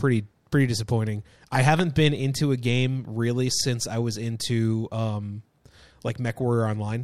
pretty pretty disappointing. I haven't been into a game really since I was into um, like MechWarrior Online.